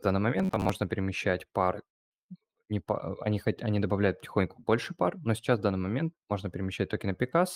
в данный момент, там можно перемещать пары не по... они, хоть... они добавляют потихоньку больше пар, но сейчас в данный момент можно перемещать токены Пикассо,